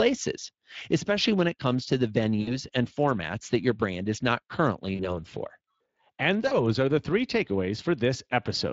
places, especially when it comes to the venues and formats that your brand is not currently known for? And those are the three takeaways for this episode.